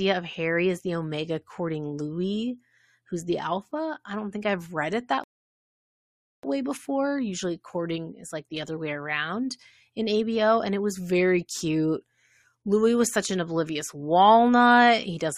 of Harry as the Omega courting Louis who's the alpha. I don't think I've read it that way before. Usually courting is like the other way around in ABO, and it was very cute. Louis was such an oblivious walnut. He doesn't